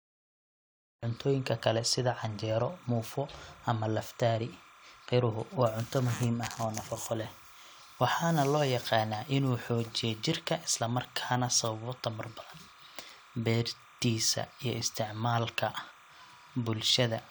cuntooyinka kale sida canjeero, muufo ama laftaari. Qiruhu waa cunto muhiim ah oo nafaqo leh, waxaana loo yaqaannaa inuu xoojiya jidhka isla markaana sababo tamar badan. Beertiisa iyo isticmaalka bulshada